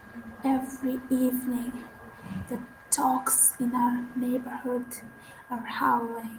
Every evening, the dogs in our neighbourhood are howling.